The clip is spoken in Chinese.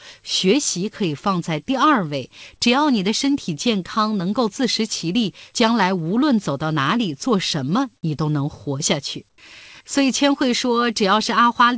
学习可以放在第二位，只要你的身体健康，能够自食其力，将来无论走到哪里，做什么，你都能活下去。所以千惠说：“只要是阿花